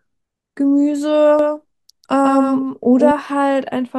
Gemüse. Ähm, oder halt einfach